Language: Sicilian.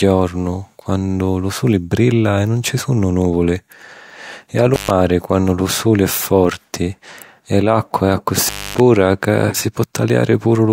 jornu, quannu lu suli brilla e nun ci sunnu nùvuli, e a lu mari quannu lu suli è forti e l’acqua è accussì pura ca si po taliari puru lu